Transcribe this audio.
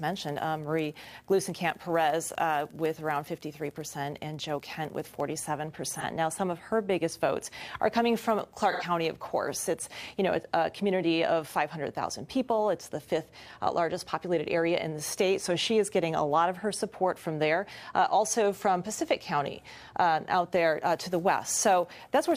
mentioned, uh, Marie Gluesenkamp Perez uh, with around 53% and Joe Kent with 47%. Now, some of her biggest votes are coming from Clark County, of course. It's, you know, a community of 500,000 people. It's the fifth uh, largest populated area in the state. So she is getting a lot of her support from there. Uh, also from Pacific County uh, out there uh, to the west. So that's where